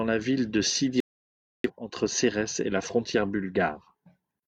la ville de Sidirokastro entre Serrès et la frontière bulgare.